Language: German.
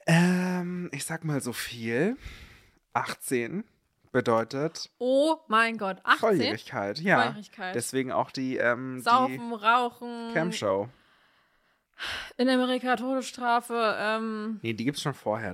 Ähm, ich sag mal so viel. 18 bedeutet. Oh mein Gott, 18? Volljährigkeit, ja. Volljährigkeit. Deswegen auch die. Ähm, Saufen, die Rauchen. Camshow. In Amerika Todesstrafe. Ähm. Nee, die gibt's schon vorher